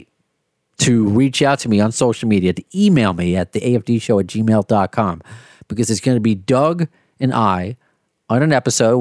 to reach out to me on social media to email me at the afd show at gmail.com because it's going to be Doug and I on an episode,